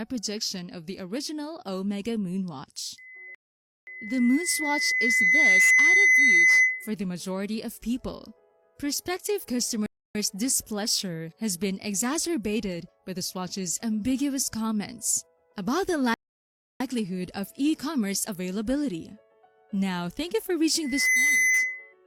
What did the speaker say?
reproduction of the original Omega Moonwatch. The Moonswatch is thus out of reach for the majority of people. Prospective customers' displeasure has been exacerbated by the Swatch's ambiguous comments about the likelihood of e-commerce availability. Now, thank you for reaching this point.